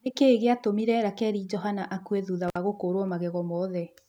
Nĩkĩĩ gĩatũmire Rakeri Johana akue thutha wa gũkũrwo magego mothe?